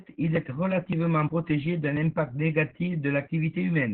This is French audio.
il est relativement protégé d'un impact négatif de l'activité humaine.